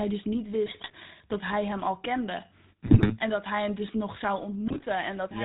hij dus niet wist dat hij hem al kende. Mhm. En dat hij hem dus nog zou ontmoeten en dat hij